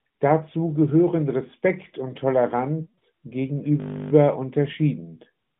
Dazu gehören Respekt und Toleranz gegenüber Unterschieden.